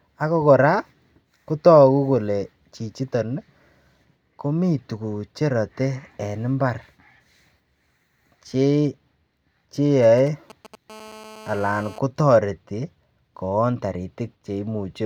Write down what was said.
ago koraa kotogu kole chichiton iih komii tuguk cherote en imbaar cheyoee alan kotoreti koon toritik chemuche